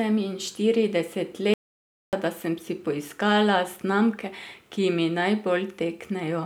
oseminštirideset let da sem si poiskala znamke, ki mi najbolj teknejo.